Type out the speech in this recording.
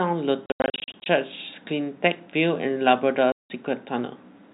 Lutheran Church CleanTech View and Labrador Secret Tunnels